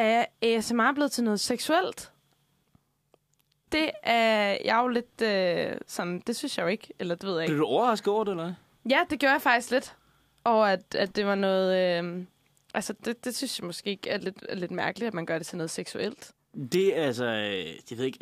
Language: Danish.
er ASMR blevet til noget seksuelt? Det er jeg jo lidt øh, sådan, det synes jeg jo ikke, eller det ved jeg ikke. Blev du overrasket over det, eller Ja, det gjorde jeg faktisk lidt. Og at, at det var noget, øh, altså det, det synes jeg måske ikke er lidt, er lidt mærkeligt, at man gør det til noget seksuelt. Det er altså, øh, jeg ved ikke,